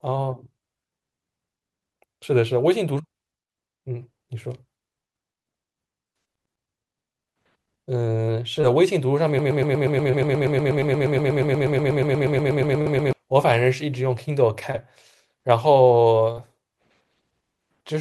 哦，是的，是的，微信读书。嗯，你说，嗯，是的，微信读书上面我反正是一直用 Kindle 看，然后就